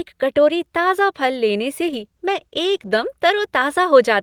कटोरी ताजा फल लेने से ही मैं एकदम तरोताजा हो जाता